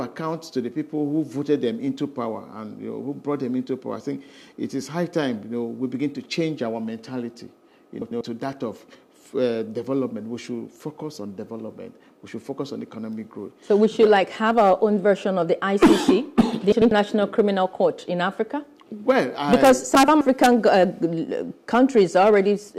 accounts to the people who voted them into power and you know, who brought them into power. I think it is high time, you know, we begin to change our mentality, you know, to that of uh, development. We should focus on development. We should focus on economic growth. So we should like have our own version of the ICC, the International Criminal Court in Africa? Well, I, because some African uh, countries are already